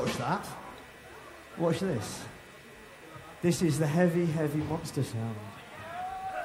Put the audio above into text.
watch that. Watch this. This is the heavy, heavy monster sound.